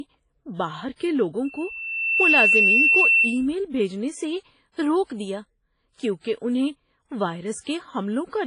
باہر کے لوگوں کو ملازمین کو ای میل بھیجنے سے روک دیا کیونکہ انہیں وائرس کے حملوں کا